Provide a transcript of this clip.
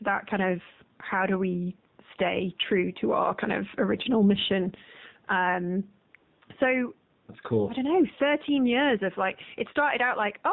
that kind of how do we stay true to our kind of original mission. Um, so that's cool. I don't know, 13 years of like, it started out like, oh,